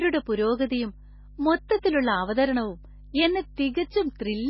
അവരുടെ പുരോഗതിയും മൊത്തത്തിലുള്ള അവതരണവും എന്നെ തികച്ചും